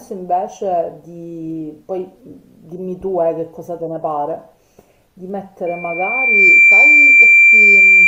invece di, poi dimmi tu eh, che cosa te ne pare, di mettere magari, sai, questi, mh,